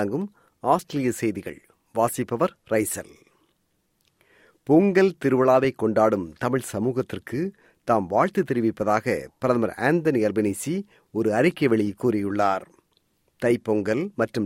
வழங்கும் ஆஸ்திரேலிய செய்திகள் வாசிப்பவர் ரைசல் பொங்கல் திருவிழாவை கொண்டாடும் தமிழ் சமூகத்திற்கு தாம் வாழ்த்து தெரிவிப்பதாக பிரதமர் ஆந்தனி அல்பனிசி ஒரு அறிக்கை வெளியே கூறியுள்ளார் தைப்பொங்கல் மற்றும்